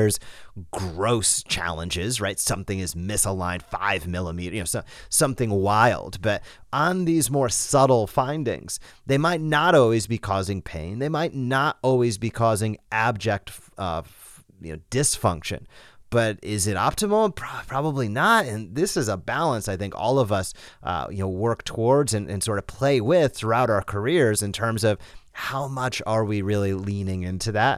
there's gross challenges, right? Something is misaligned five millimeter, you know, so, something wild. But on these more subtle findings, they might not always be causing pain. They might not always be causing abject, uh, you know, dysfunction but is it optimal? probably not. And this is a balance I think all of us, uh, you know, work towards and, and sort of play with throughout our careers in terms of how much are we really leaning into that?